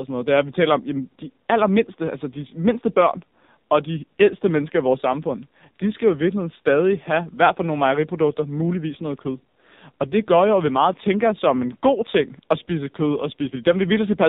sådan noget, det er, at vi taler om jamen, de allermindste, altså de mindste børn, og de ældste mennesker i vores samfund, de skal jo i virkeligheden stadig have, hvert for nogle mejeriprodukter, muligvis noget kød. Og det gør jo, at vi meget tænker som en god ting at spise kød og spise, fordi dem vi virkelig skal passe